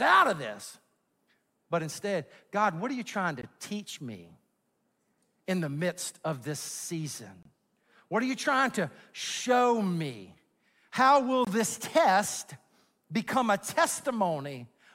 out of this? But instead, God, what are you trying to teach me in the midst of this season? What are you trying to show me? How will this test? become a testimony